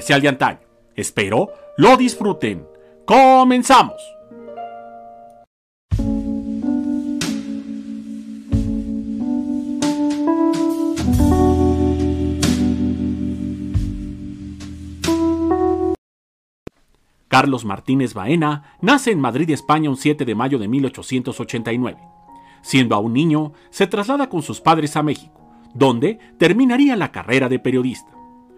de antaño. Espero lo disfruten. ¡Comenzamos! Carlos Martínez Baena nace en Madrid, España, un 7 de mayo de 1889. Siendo aún niño, se traslada con sus padres a México donde terminaría la carrera de periodista.